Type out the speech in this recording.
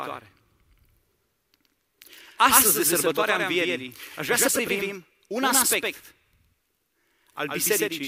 Astăzi, de sărbătoarea învierii, aș vrea să privim un aspect al bisericii